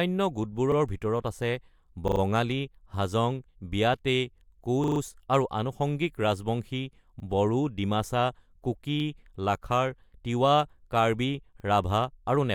গোটবোৰৰ ভিতৰত আছে বঙালী, হাজং, বিয়াটে, কোচ আৰু আনুষংগিক ৰাজবংশী, বড়ো, ডিমাছা, কুকি, লাখাৰ, তিৱা, কাৰ্বি, ৰাভা আৰু